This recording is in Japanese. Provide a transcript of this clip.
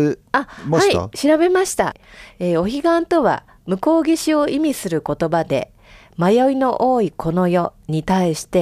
べましたはい調べました、えー、お彼岸とは向こう岸を意味する言葉で迷いの多いこの世に対して